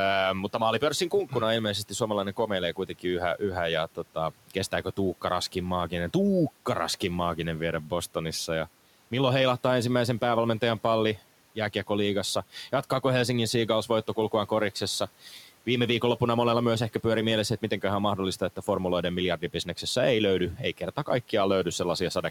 Öö, mutta maalipörssin kunkkuna ilmeisesti suomalainen komeilee kuitenkin yhä, yhä ja tota, kestääkö Tuukka Raskin maaginen, Tuukka Raskin maaginen viedä Bostonissa ja milloin heilahtaa ensimmäisen päävalmentajan palli jääkiekoliigassa. Jatkaako Helsingin Seagulls voittokulkuaan koriksessa? Viime viikonloppuna molella myös ehkä pyöri mielessä, että mitenköhän on mahdollista, että formuloiden miljardibisneksessä ei löydy, ei kerta kaikkiaan löydy sellaisia